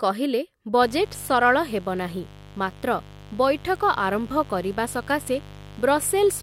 କହିଲେ, ବଜେଟ୍ ସରଳ ହେବ ନାହିଁ, ମାତ୍ର ବୈଠକ ଆରମ୍ଭ କରିବା ସକାଶେ ବ୍ରସେଲ୍ସ